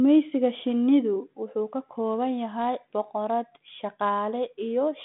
Gumeysiga shinnidu wuxuu ka kooban yahay boqorad, shaqaale, iyo